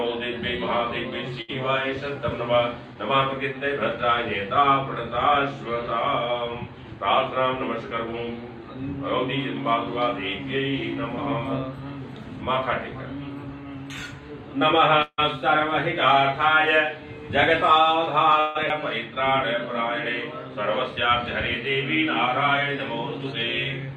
दिव्य महादिव्य शिवाय सत्यम नमः नमः कृत्य भद्राय नेता प्रणता श्वताम तास्राम नमस्कार ओम भगवती बालुवा देव्यै नमः माखा नमः सर्वहितार्थाय जगताधार परित्राण परायणे सर्वस्यार्थ हरे देवी नारायण नमोस्तुते